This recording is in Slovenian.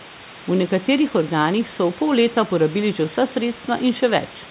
V nekaterih organih so v pol leta porabili že vsa sredstva in še več.